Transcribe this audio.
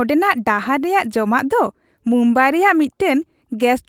ᱱᱚᱸᱰᱮᱱᱟᱜ ᱰᱟᱦᱟᱨ ᱨᱮᱭᱟᱜ ᱡᱚᱢᱟᱜ ᱫᱚ ᱢᱩᱢᱵᱟᱭ ᱨᱮᱭᱟᱜ ᱢᱤᱫᱴᱟᱝ